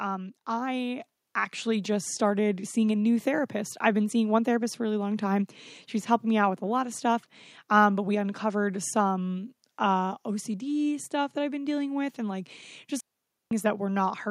Um, I actually just started seeing a new therapist. I've been seeing one therapist for a really long time. She's helping me out with a lot of stuff, um, but we uncovered some uh, OCD stuff that I've been dealing with and like just things that were not her